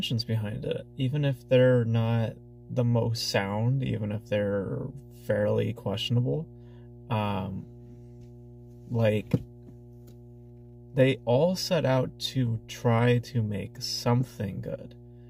behind it, even if they're not the most sound, even if they're fairly questionable, um, like they all set out to try to make something good